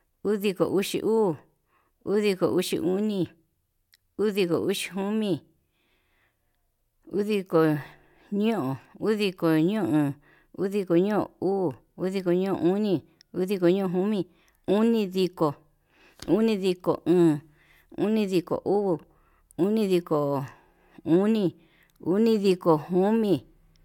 udiko uxi uu, udiko uxi oni, udiko uxi jomi, udiko ño'on, udiko ño'on uu, udiko ño'on oni, udiko ño'on jomi. unidiko, unidiko, oon, udnidiko uu, unidiko oni, unidiko jomi,